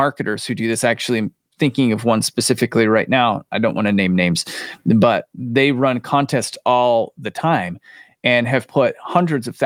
marketers who do this. Actually, thinking of one specifically right now. I don't want to name names, but they run contests all the time and have put hundreds of